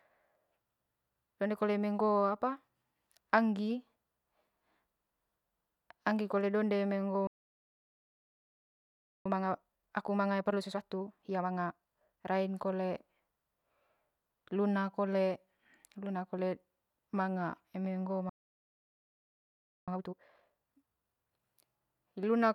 donde kole eme ngo'o apa angi angi kole donde eme ngo manga aku manga perlu sesuatu hia manga rain kole luna kole luna kole manga eme ngo'o eme ngo manga butu hi luna